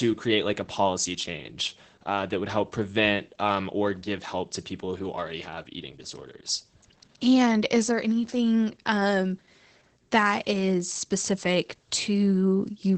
to create like a policy change uh, that would help prevent um, or give help to people who already have eating disorders. And is there anything? Um, that is specific to